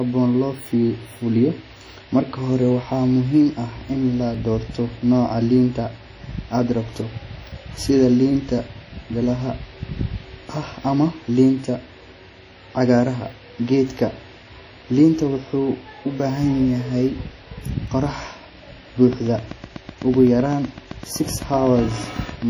habboon loo fuliyo. Marka hore, waxaa muhiim ah in la doorto nooca liinta aad rabto, sida liinta jaallaha ah ama liinta cagaaran. Geedka liinta wuxuu u baahan yahay qorrax buuxda ugu yaraan six hours